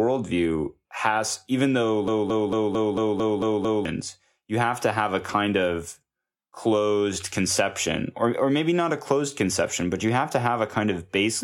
worldview has, even though like limitations, you have to have a kind of closed conception, or, or maybe not a closed conception, but you have to have a kind of